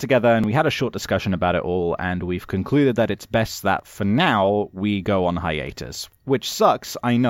together and we had a short discussion about it all, and we've concluded that it's best that for now we go on hiatus, which sucks, I